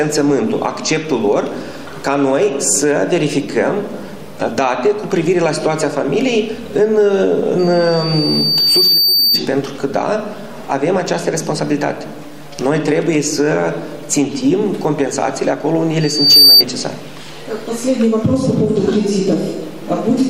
consențământul, acceptul lor, ca noi să verificăm uh, date cu privire la situația familiei în, uh, în um, sursele publice, pentru că, da, avem această responsabilitate. Noi trebuie să țintim compensațiile acolo unde ele sunt cele mai necesare. Последний вопрос по поводу кредитов. А будете